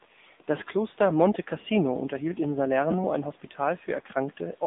Das Kloster Monte Cassino unterhielt in Salerno ein Hospital für erkrankte